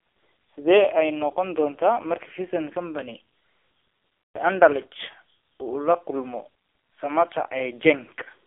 Sidee ayey noqon doontaa markii Vincent Kompany Anderlecht uu la kulmo Mbwana Samatta ee Genk?